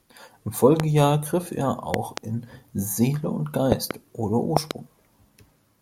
Im Folgejahr griff er auch in „Seele und Geist oder Ursprung.